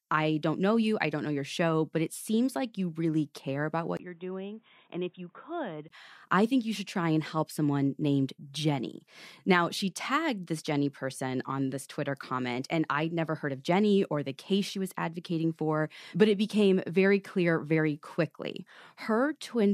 I don't know you, I don't know your show, but it seems like you really care about what you're doing. And if you could, I think you should try and help someone named Jenny. Now, she tagged this Jenny person on this Twitter comment, and I'd never heard of Jenny or the case she was advocating for, but it became very clear very quickly. Her twin